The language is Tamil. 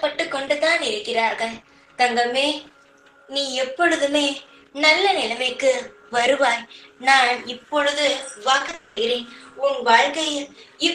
கொண்டுதான் இருக்கிறார்கள் தங்கமே நீ எப்பொழுதுமே நல்ல நிலைமைக்கு வருவாய் நான் இப்பொழுது வாக்கு தருகிறேன் உன் வாழ்க்கையில்